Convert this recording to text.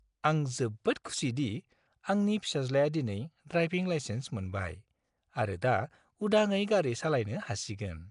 आं जोबोद खुसि दि आंनि फिसाज्लाया दिनै ड्राइभिं लाइसेन्स मोनबाय आरो दा उदाङै गारि सालायनो हासिगोन।